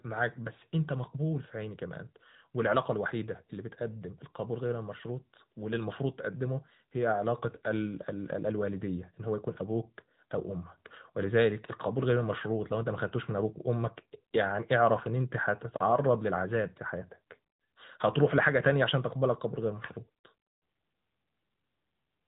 معاك بس انت مقبول في عيني كمان والعلاقه الوحيده اللي بتقدم القبول غير المشروط واللي المفروض تقدمه هي علاقه ال ال ال الوالديه ان هو يكون ابوك او امك ولذلك القبول غير المشروط لو انت ما خدتوش من ابوك وامك يعني اعرف ان انت هتتعرض للعذاب في حياتك هتروح لحاجه تانية عشان تقبلك قبول غير مشروط